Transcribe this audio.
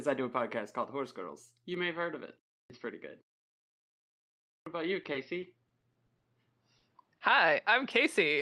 I do a podcast called Horse Girls. You may have heard of it. It's pretty good. about you, Casey? Hi, I'm Casey.